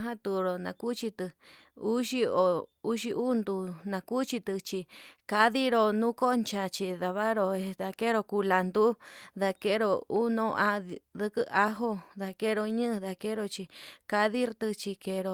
tunru nakuchitu, uxi ho uxi uu ndun kuchi tuchi kanditu nukon choncha chí, ndavru ndakeru kulandu nduu ndakeru uun nuu ha nduku ajo ndakenru ñoo, dakenro chí kandir tichi kenru